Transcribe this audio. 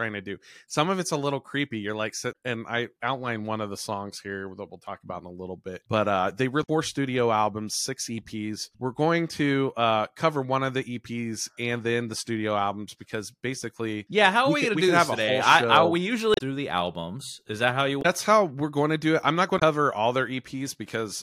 trying to do. Some of it's a little creepy. You're like sitting and I outline one of the songs here that we'll talk about in a little bit. But uh, they released four studio albums, six EPs. We're going to uh, cover one of the EPs and then the studio albums because basically, yeah. How are we, we going to do this today? I, I, we usually through the albums. Is that how you That's how we're going to do it. I'm not going cover all their EPs because because